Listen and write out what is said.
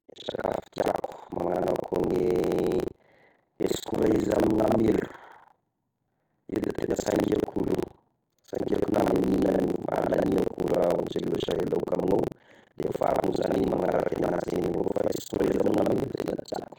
Sakafo tiako magnano akoho amy misy kora izy zagny na amy helo, io da tegna sy angiako aloh, sy angiako nama io na olo, alagniako io rah ohatry iza sah laoka amignao, dia vary mo zany magnaraky agnazy eny avao fa izy kora amin'azy igny tegna tiako.